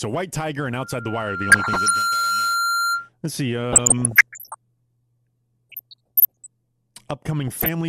So White Tiger and Outside the Wire are the only things that jumped out on that. Let's see. Um, upcoming family